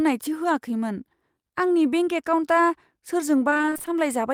गनायथि होआखैमोन। आंनि बेंक एकाउन्टआ सोरजोंबा सामलायजाबाय